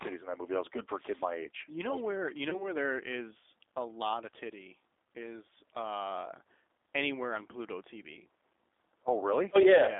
titties in that movie. That was good for a kid my age. You know where you know where there is a lot of titty is uh, anywhere on Pluto TV. Oh, really? Oh, yeah.